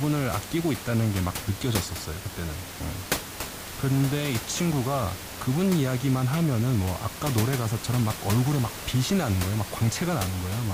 그분을 아끼고 있다는 게 막 느껴졌었어요 그때는. 음. 근데 이 친구가 그분 이야기만 하면은 뭐 아까 노래 가사처럼 막 얼굴에 막 빛이 나는 거예요. 막 광채가 나는 거예요. 막